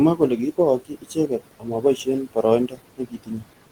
kole kikibokyi icheket amaboishe boroindo nekitinye.